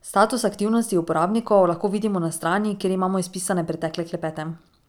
Status aktivnosti uporabnikov lahko vidimo na strani, kjer imamo izpisane pretekle klepete.